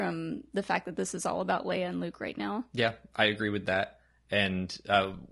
from the fact that this is all about Leia and Luke right now. Yeah, I agree with that. And uh,